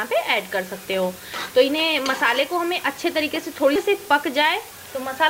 पे ऐड कर सकते हो तो इन्हें मसाले को हमें अच्छे तरीके से थोड़ी से पक जाए तो मसाला